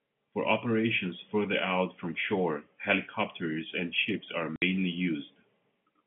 For operations further out from shore helicopters and ships are mainly used.